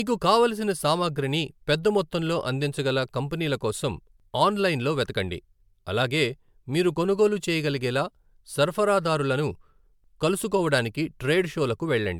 మీకు కావలసిన సామాగ్రిని పెద్దమొత్తంలో అందించగల కంపెనీలకోసం ఆన్లైన్ లో వెతకండి, అలాగే మీరు కొనుగోలు చేయగలిగేలా సరఫరదారులను కలుసుకోవడానికి ట్రేడ్ షోలకు వెళ్ళండి.